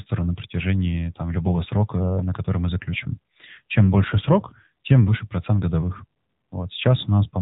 инвестору на протяжении там, любого срока, на который мы заключим. Чем больше срок, тем выше процент годовых. Вот сейчас у нас,